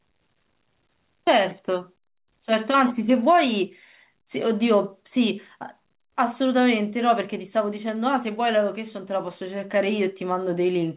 Certo, certo, anzi, se vuoi, se- oddio, sì, a- assolutamente no, perché ti stavo dicendo, ah, se vuoi la location te la posso cercare io e ti mando dei link,